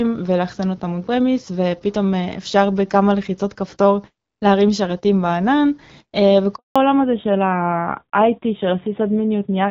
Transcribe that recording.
ולאחסן אותם on פרמיס, ופתאום אה, אפשר בכמה לחיצות כפתור להרים שרתים בענן, וכל העולם הזה של ה-IT, של הסיס-אדמיניות, נהיה,